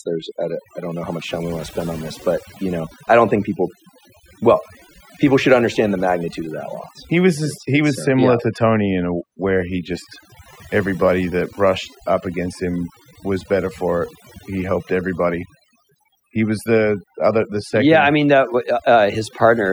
There's I, I don't know how much time we want to spend on this, but you know I don't think people, well, people should understand the magnitude of that loss. He was it's, he was so, uh, similar yeah. to Tony in a, where he just everybody that brushed up against him was better for it. He helped everybody. He was the other the second. Yeah, I mean that uh, uh his partner